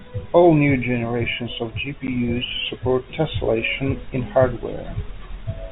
All new generations of GPUs support tesselation in hardware.